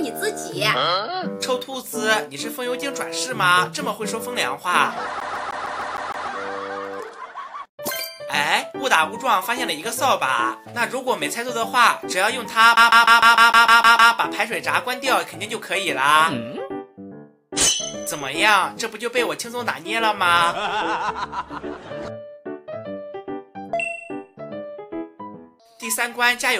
你自己！臭兔子，你是风油精转世吗？这么会说风凉话。哎，误打误撞发现了一个扫把，那如果没猜错的话，只要用它把排水闸关掉，肯定就可以啦。怎么样，这不就被我轻松拿捏了吗？第三关，家有